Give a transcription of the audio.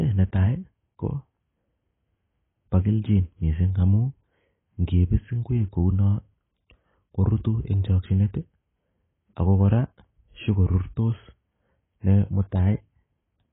nee tai ko bokelchin mising amuu nkiibis ingwek kouno ko rutu eng chakchinet ak ko kora shukorurtos ne mutai